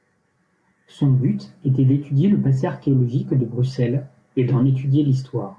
Son but était d'étudier le passé archéologique de Bruxelles et d'en étudier l'histoire.